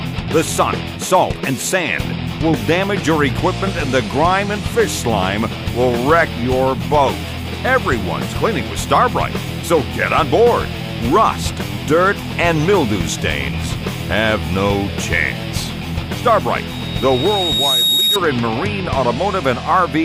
The sun, salt, and sand will damage your equipment, and the grime and fish slime will wreck your boat. Everyone's cleaning with Starbrite, so get on board. Rust, dirt, and mildew stains have no chance. Starbrite, the worldwide leader in marine, automotive, and RV